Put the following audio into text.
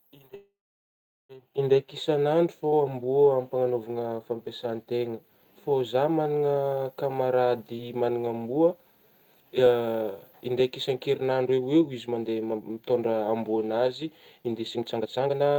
Indraiky isan'andro fô amboa ampagnanaovagna fampiasantena, fô zaho manana camarady manana amboa, ahh indraiky isankerinandro eo eo izy mande mitondra amboan'azy hindesigny mitsangatsangana